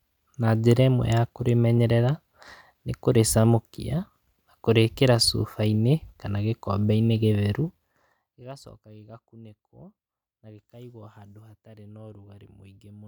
na njĩra ĩmwe ya kũrĩmenyerera nĩ kũrĩcemũukia, kũrĩkĩra cubainĩ kana gĩkombe-inĩ gĩtheru gĩgacoka gĩgakunĩkwo na gĩkaigwo handũ hatarĩ na ũrugarĩ mũingĩ